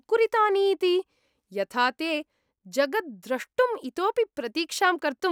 अङ्कुरितानि इति। यथा ते जगद्रष्टुम् इतोपि प्रतीक्षां कर्तुं